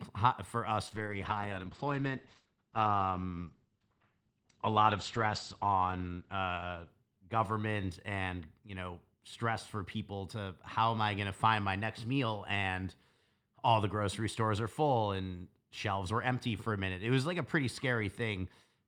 high, for us very high unemployment, um, a lot of stress on uh, government, and you know stress for people to how am I going to find my next meal and all the grocery stores are full and shelves were empty for a minute. It was like a pretty scary thing.